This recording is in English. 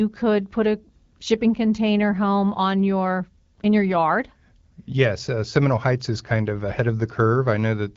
could put a shipping container home on your in your yard. Yes, uh, Seminole Heights is kind of ahead of the curve. I know that